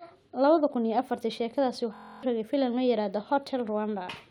2004-tii sheekadiisa waxaa rogay filim la yiraahdo Hotel Rwanda.